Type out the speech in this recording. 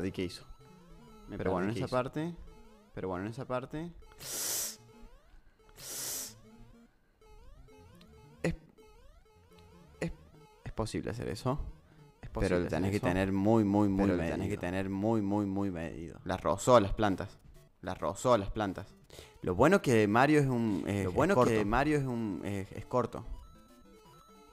Me perdí qué hizo. Pero bueno, en esa parte... Es... posible hacer eso. Pero lo tenés que tener muy, muy, muy medido. Las rozó las plantas. Lo bueno que Mario es, un, es corto.